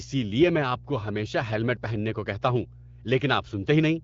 اسی لیے میں آپ کو ہمیشہ ہیلمٹ پہننے کو کہتا ہوں، لیکن آپ سنتے ہی نہیں۔